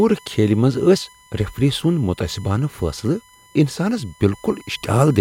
کھیلہ منز ٲسۍ ریفری سنٛد متعصبانہ فیصلہٕ انسانس بالکل اشتعال